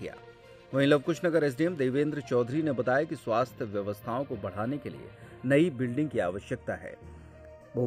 किया वहीं लवकुशनगर एसडीएम देवेंद्र चौधरी ने बताया कि स्वास्थ्य व्यवस्थाओं को बढ़ाने के लिए नई बिल्डिंग की आवश्यकता है